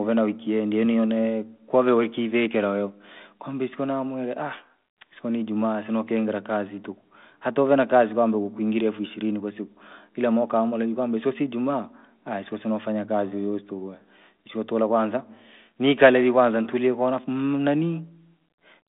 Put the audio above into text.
uve kovi voikivikila wewe, kwamba isiku namwire, siku na ijumaa isinoikingira kazi tuku, hata uve na kazi kwamba kwingira elfu ishirini kwasiku, ila mokamba nikwamba sosiku ya ijumaa. isiku nosifanya kazi yoyosi tuku, isiutula kwanza, nikala hivi kwanza ntulie kona mhu- nanii